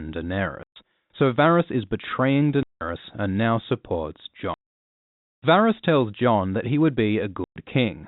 Daenerys. So Varys is betraying Daenerys and now supports Jon. Varys tells Jon that he would be a good king,